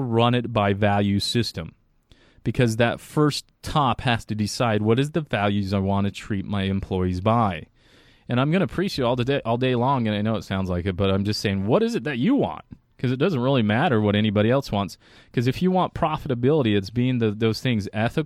run it by value system because that first top has to decide what is the values I want to treat my employees by. And I'm going to preach you all the day, all day long, and I know it sounds like it, but I'm just saying, what is it that you want? because it doesn't really matter what anybody else wants. Because if you want profitability, it's being the, those things ethical,